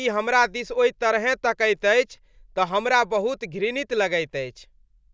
हमरा दिस ओहि तरहेँ तकैत अछि तँ हमरा बहुत घृणित लगैत अछि।